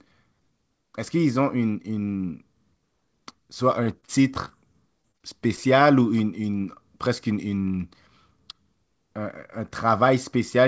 est-ce qu'ils ont une, une, soit un titre spéciales ou une, une presque une, une- un, un travail spécial